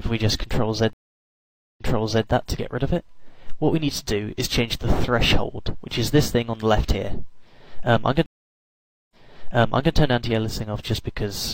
we just control Z that to get rid of it, what we need to do is change the threshold, which is this thing on the left here. Um, I'm going to turn anti-aliasing off just because